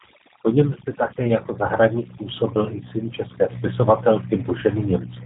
Po něm zde také jako zahradník působil i syn české spisovatelky Boženy Němcové